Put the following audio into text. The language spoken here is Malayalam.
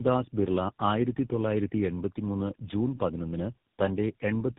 ദാസ് ബിർള ആയിരത്തി തൊള്ളായിരത്തി എൺപത്തിമൂന്ന് ജൂൺ പതിനൊന്നിന് തന്റെ എൺപത്തി